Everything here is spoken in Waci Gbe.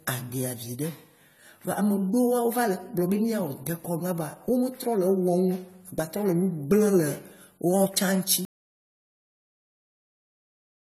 agbea viɖe, voa ameɖewoa wo va le gblɔ be mìawɔ dekɔnua vɔa, wometrɔ le ewɔm o, wò gbatrɔ le nu gblem le woatsã tsa ŋti.